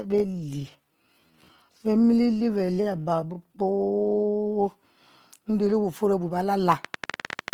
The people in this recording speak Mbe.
belie ababo kpo nrili wufuro belalal, beche kue belal,